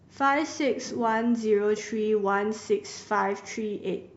five six one zero three one six five three eight